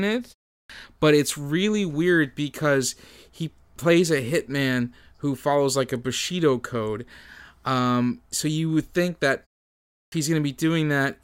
it, but it's really weird because he plays a hitman who follows like a Bushido code. Um, so you would think that he's going to be doing that,